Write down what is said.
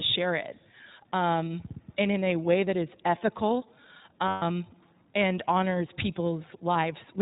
share it um, and in a way that is ethical um, and honors people's lives